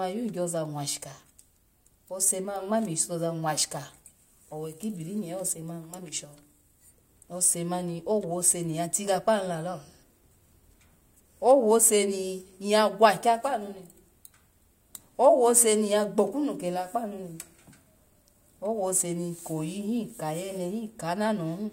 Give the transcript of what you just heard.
mani yu gyoza nwshika ose mani nwanisho za nwshika owe kibiri nya ose mani nwmishoho ose mani owuse ni ya tiga kpanu lalo, owuse ni nyya gwe kya kpa nu ni, owuse ni nyya gbokunu kela kpa nuni, owuseni koyihu, kayenehi kananoho hi